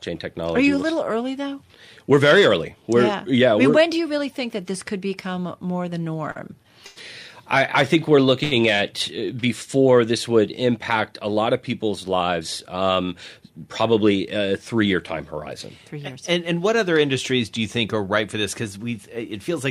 technology. Are you a little early though? We're very early. We're yeah. yeah I mean, when do you really think that this could become more the norm? I, I, think we're looking at uh, before this would impact a lot of people's lives. Um, probably a three-year time horizon. Three years. And, and what other industries do you think are ripe for this? Because we, it feels like